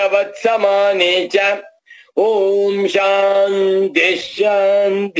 ಸಮಾನೇ ಚ ಓಂ ಶಾಂತಿ ಶಾಂತಿ